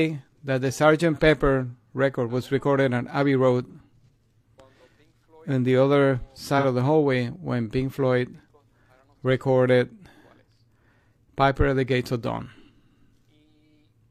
that the Sgt. Pepper record was recorded on Abbey Road and the other side of the hallway when Pink Floyd recorded Piper at the Gates of Dawn.